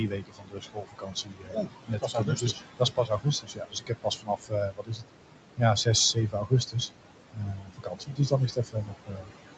weken van de schoolvakantie eh, Oeh, met Dus dat is pas augustus, ja. Dus ik heb pas vanaf, eh, wat is het? Ja, 6, 7 augustus vakantie. Dus dan is het even nog